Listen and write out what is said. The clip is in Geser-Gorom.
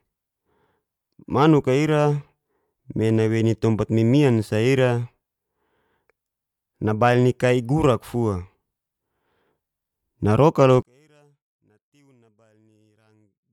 manuk'a ira ma nawei ni tompat mimin sa ira, nabail ni kai gurak fua, naroka lok ira natiu nabail ni